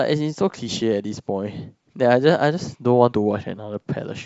like as in so cliche this point that I just I just don't want to watch another palace